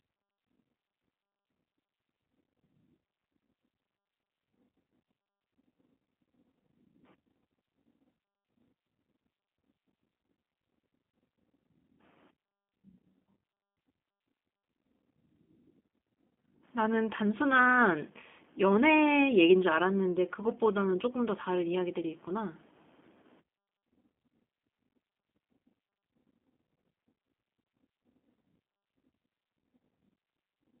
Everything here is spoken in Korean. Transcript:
나는 단순한 연애 얘기인 줄 알았는데 그것보다는 조금 더 다른 이야기들이 있구나.